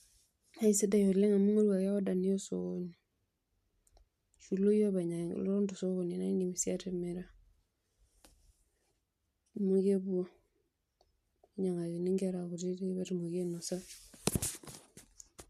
kaisidai oleng' amu ingoru ake [c] order [c] niya osokoni, pee ilo iyie openy aingorru tosokoni naa indim sii atimira. Amu kepuo, ninyiangakini inkera kutitik pee etumoki ainosa.